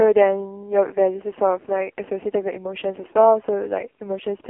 so then your values is sort of like associated with your emotions as well so like emotions play